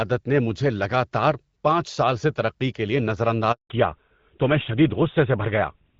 قیادت نے مجھے لگاتار پانچ سال سے ترقی کے لیے نظر انداز کیا تو میں شدید غصے سے بھر گیا۔